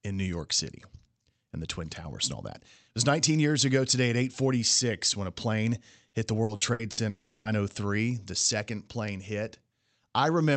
in New York City and the Twin Towers and all that. It was 19 years ago today at 846 when a plane hit the World Trade Center, 903, the second plane hit. I